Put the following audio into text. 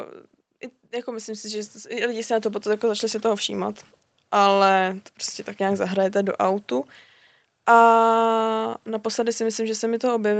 jako myslím si, že lidi se na to potom jako začali se toho všímat, ale to prostě tak nějak zahrajete do autu. A naposledy si myslím, že se mi to objevilo